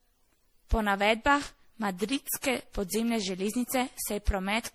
Po navedbah madridske podzemne železnice se je promet